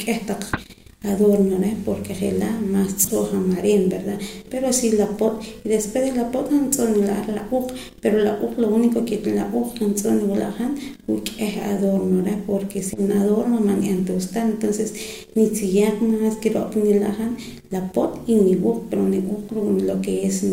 k'ieh taq adorno reh porke je' laa' maas tz'oo' han mareen verda pero si la po't despues re' la po't han tz'oo' ar nwila' la uuq pero la uuq la unico ke la uuq han tz'oo' niwiila' han ruu' k'eh adorno porke sin adorno man nib'an ta gustar entonces ni tziyaaq maas kiro'ka nila' han la po't y niwuuq ruu' lo ke es